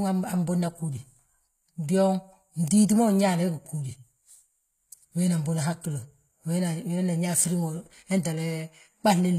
ha mtunna bgúudi, byooŋ mbtíiti win ñaana, we gí bgúudi, winana mbun haggilo, winana nyaa firiŋo, hentele ɓalin